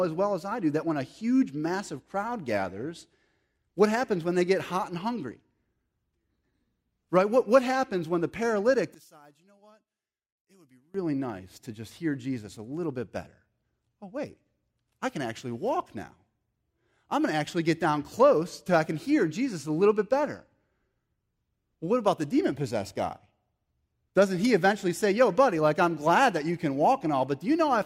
as well as I do that when a huge, massive crowd gathers, what happens when they get hot and hungry? Right? What, what happens when the paralytic decides, you know what? it would be really nice to just hear Jesus a little bit better. Oh, wait, I can actually walk now. I'm going to actually get down close so I can hear Jesus a little bit better. Well, what about the demon possessed guy? Doesn't he eventually say, Yo, buddy, like, I'm glad that you can walk and all, but do you know I've